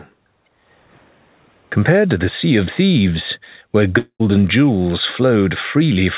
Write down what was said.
Compared to the sea of thieves, where gold and jewels flowed freely